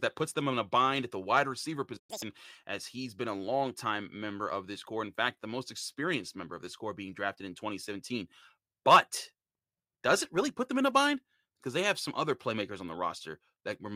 That puts them in a bind at the wide receiver position, as he's been a longtime member of this core. In fact, the most experienced member of this core being drafted in 2017. But does it really put them in a bind? Because they have some other playmakers on the roster that were